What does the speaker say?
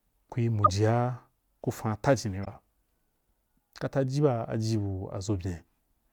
kui mujia ku fam tajinni ba. Kata ji baagara aji bu aʒogyen